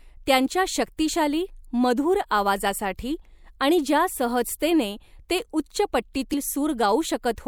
त्यांच्या शक्तिशाली, मधुर आवाजासाठी आणि ज्या सहजतेने ते उच्च पट्टीतील सूर गाऊ शकत